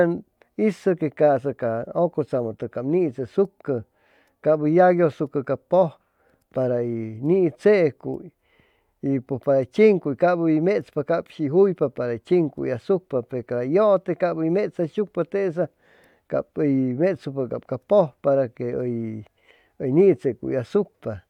un isu que casa ca puj para uy nitsecut y pus para uy chincuy cab uy metspa cab shi juypa para uy chincuy ashucpa pe ca llute cab ut metsashucpa cab uy